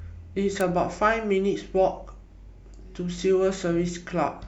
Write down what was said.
It's about five minutes' Walk to Civil Service Club